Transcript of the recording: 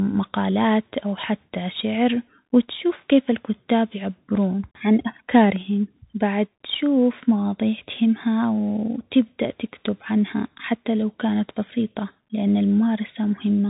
مقالات أو حتى شعر وتشوف كيف الكتاب يعبرون عن أفكارهم، بعد تشوف مواضيع تهمها وتبدأ تكتب عنها حتى لو كانت بسيطة لأن الممارسة مهمة.